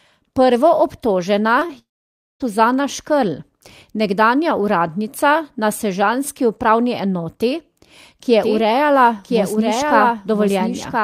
Prvoobtožena Suzana Škrlj, nekdanja uradnica na sežanski upravni enoti, ki je urejala vozniška dovoljenja.